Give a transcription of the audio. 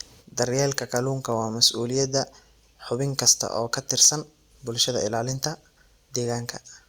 Daryeelka kalluunka waa mas'uuliyadda xubin kasta oo ka tirsan bulshada ilaalinta deegaanka.